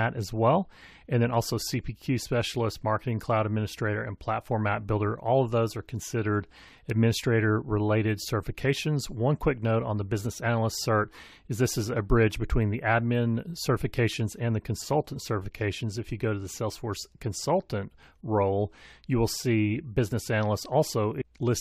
that as well. And then also CPQ specialist, marketing cloud administrator, and platform app builder. All of those are considered administrator related certifications. One quick note on the business analyst cert is this is a bridge between the admin certifications and the consultant certifications. If you go to the Salesforce consultant role, you will see business analyst also listed